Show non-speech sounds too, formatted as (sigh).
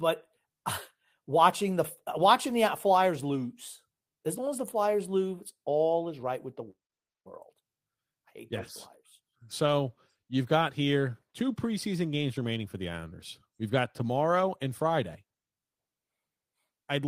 but (sighs) watching the watching the Flyers lose. As long as the Flyers lose, all is right with the world. I hate yes. the Flyers. So you've got here two preseason games remaining for the Islanders. We've got tomorrow and Friday. I'd